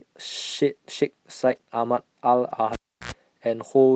Sheikh Sheikh Syed Ahmad Al Are and Ho